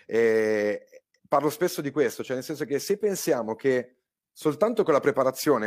eh, parlo spesso di questo, cioè nel senso che se pensiamo che soltanto con la preparazione